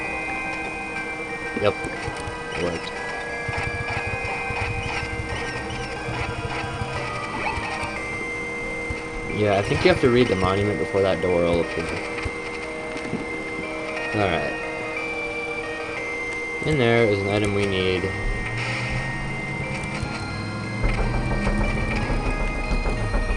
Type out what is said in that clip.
Yep. Right. Yeah, I think you have to read the monument before that door will appear. Alright. In there is an item we need.